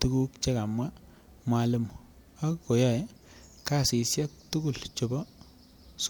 tuguk Che kamwa mwalimu ak koyoe kasisyek tugul chebo